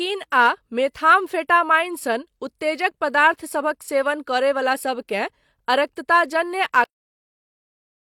आ मेथामफेटामाइन सन उत्तेजक पदार्थसभक सेवन करयवलासबकेँ अरक्तताजन्य